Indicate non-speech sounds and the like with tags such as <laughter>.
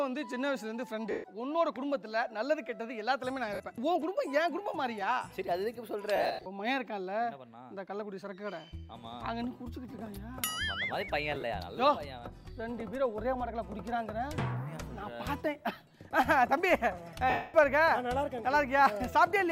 வந்து சின்ன வயசுல இருந்து ஃப்ரெண்டு உன்னோட குடும்பத்துல நல்லது கெட்டது எல்லாத்துலயுமே நான் இருப்பேன் உன் குடும்பம் என் குடும்பம் மாறியா சரி அது எதுக்கு சொல்ற உன் மயம் இருக்கான்ல இந்த கள்ளக்குடி சரக்கு கடை ஆமா அங்க நின்னு குடிச்சுக்கிட்டு இருக்காங்க அந்த மாதிரி பையன் இல்லையா நல்ல பையன் ரெண்டு பேரும் ஒரே மரக்கல குடிக்கிறாங்க நான் பார்த்தேன் <laughs> தம்பி பாருங்க நல்லா இருக்கேன் நல்லா இருக்கியா சாப்பிட்டியா